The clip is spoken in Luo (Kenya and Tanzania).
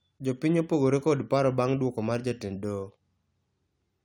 Jopiny opogore kod paro bang duoko mar jatend doho